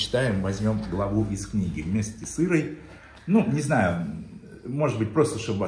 прочитаем, возьмем главу из книги вместе с Ирой, ну, не знаю, может быть, просто, чтобы вас